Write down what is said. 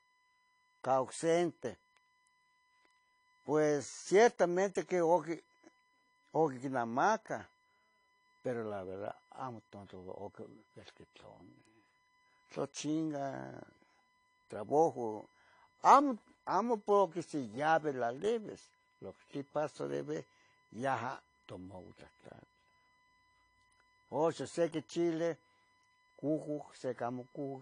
cah ocsente pues ciertamente que oqui oc icnamacah ero la verdad amo tonto oc velque tomin, tla chinga, trabujo. Amo, amo porque siysvi tllivis, lo que tlen pasarivi yajah tomovan tlahtlatlah. Oxon sequi chili cucuc, sequi amo cucuc